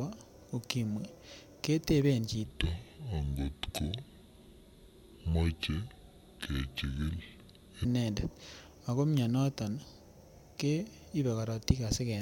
ukimwi, kweteben chito angot komoje kechikil inendet ak ko mionoton keibe korotik asikenai